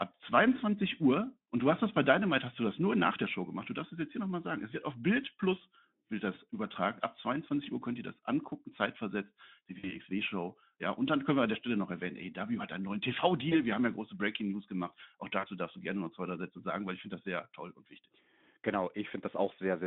ab 22 Uhr, und du hast das bei Dynamite, hast du das nur nach der Show gemacht, du darfst es jetzt hier nochmal sagen. Es wird auf Bild plus will das übertragen. Ab 22 Uhr könnt ihr das angucken, zeitversetzt, die WXW-Show. Ja, und dann können wir an der Stelle noch erwähnen, AEW hat einen neuen TV-Deal. Wir haben ja große Breaking News gemacht. Auch dazu darfst du gerne noch zwei, drei Sätze sagen, weil ich finde das sehr toll und wichtig. Genau, ich finde das auch sehr, sehr